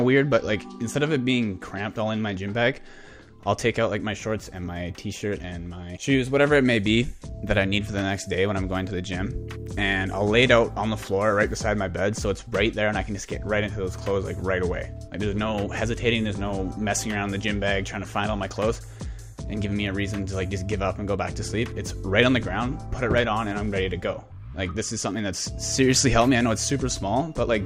of weird, but like instead of it being cramped all in my gym bag, I'll take out like my shorts and my t-shirt and my shoes, whatever it may be that I need for the next day when I'm going to the gym. And I'll lay it out on the floor right beside my bed. So it's right there and I can just get right into those clothes like right away. Like there's no hesitating. There's no messing around in the gym bag trying to find all my clothes and giving me a reason to like just give up and go back to sleep. It's right on the ground, put it right on and I'm ready to go. Like this is something that's seriously helped me. I know it's super small, but like